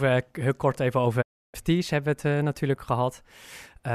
over, heel kort even over NFT's hebben we het eh, natuurlijk gehad. Uh,